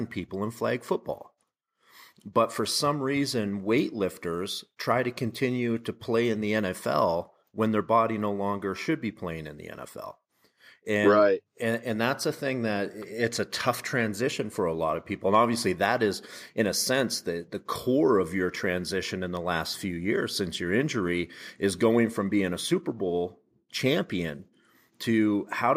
people in flag football. But for some reason, weightlifters try to continue to play in the NFL when their body no longer should be playing in the NFL. And, right. And, and that's a thing that it's a tough transition for a lot of people. And obviously that is in a sense the, the core of your transition in the last few years since your injury is going from being a Super Bowl champion to how